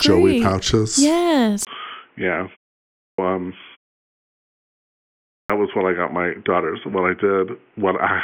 joey pouches. Yes. Yeah. um was what I got my daughters. What I did, what I